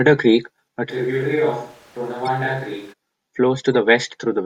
Creek, a tributary of Tonawanda Creek, flows to the west through the